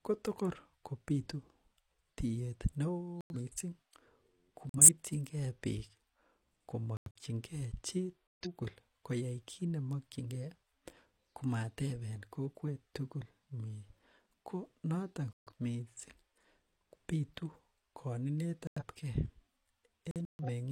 kotokor kobitu tiyet neoo mising komoityin kee biik komokyin kee chitugul koyai kitnemokyinkee komateben kokwet tugul ko noton mising bitu koninetabkee mengik